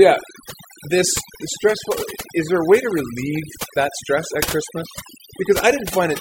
yeah, this, stressful. Is there a way to relieve that stress at Christmas? Because I didn't find it